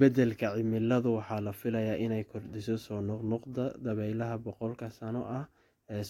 Isbeddelka cimiladu waxa la filayaa inay kordhiso soo noqnoqda "dabaylaha boqolka sano ah" ee